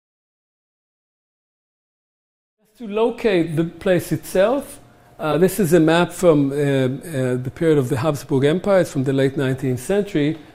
Israel, uh, uh, just to locate the place itself, uh, this is a map from uh, uh the period of the Habsburg Empire. It's from the late 19th century.